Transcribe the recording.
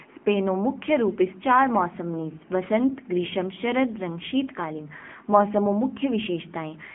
स्पेन ऊ मुख्य रूपस चार मौसम निच, वसंत, ग्रीष्म, शरद, रंग शीतकालीन। मौसम ऊ मुख्य विशेषताएं,